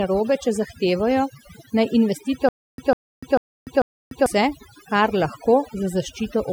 narobe, če zahtevajo, naj investitor vse, kar lahko, za zaščito